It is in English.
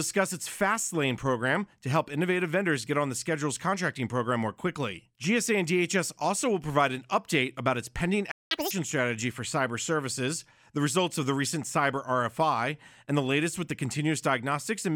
discuss its Fast Lane program to help innovative vendors get on the schedule's contracting program more quickly. GSA and DHS also will provide an update about its pending acquisition strategy for cyber services, the results of the recent cyber RFI, and the latest with the continuous diagnostics and